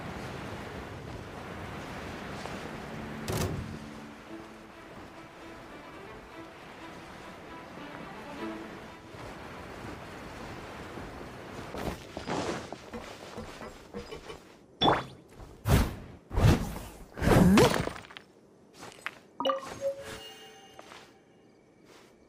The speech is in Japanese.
Mm-hmm.